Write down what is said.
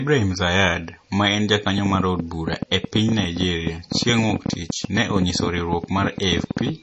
Ibrahim Zayyad, ma en jakanyo mar od bura e piny Nigeria, Chieng` Wuok Tich ne onyiso riwruok mar AFP